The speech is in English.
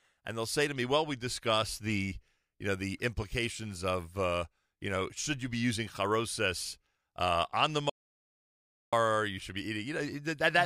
And they'll say to me, "Well, we discussed the, you know, the implications of, uh, you know, should you be using charoses." Uh, on the maror, you should be eating. You know, that, that, and,